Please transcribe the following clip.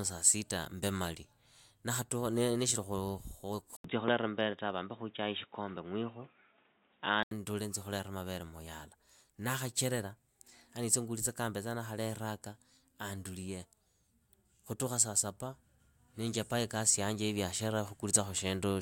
saa sita mbe mali. nishili khutsia khulera mavere vambe ichai shikombe ngwikhu. andule nzi khulera mavere muyala. Ndakhachelera hangulitse kaambetsa kaambetsa ndaakhaleraaka, a ndulie. khutukha saa sapa. niinjapa ikasi yanje ya viashara khukulitsakhu shindu